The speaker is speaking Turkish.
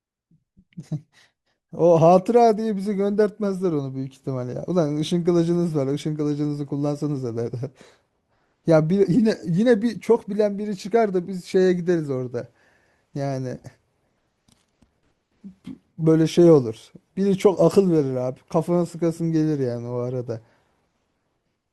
O hatıra diye bizi göndertmezler onu büyük ihtimal ya. Ulan ışın kılıcınız var. Işın kılıcınızı kullansanız da derler. Ya bir, yine yine bir çok bilen biri çıkar da biz şeye gideriz orada. Yani böyle şey olur. Biri çok akıl verir abi. Kafana sıkasın gelir yani o arada.